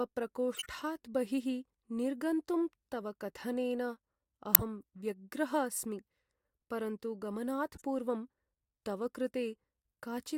प्रकोष्ठात् बहिः निर्गन्तुं तव कथनेन अहं व्यग्रः अस्मि, परन्तु गमनात् पूर्वं तव कृते काचित्